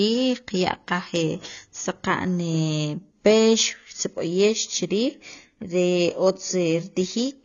qaya' qaj saqa'n pex, sib'oyex chi riij re otz ritijiik